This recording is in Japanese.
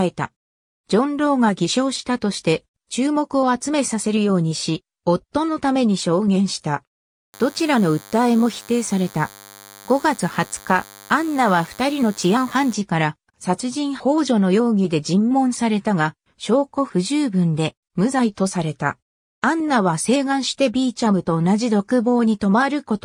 えた。ジョン・ローが偽証したとして、注目を集めさせるようにし、夫のために証言した。どちらの訴えも否定された。5月20日、アンナは二人の治安判事から殺人幇助の容疑で尋問されたが、証拠不十分で無罪とされた。アンナは請願してビーチャムと同じ独房に泊まるこ